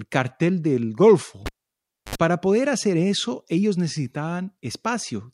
cartel del Golfo, para poder hacer eso, ellos necesitaban espacio,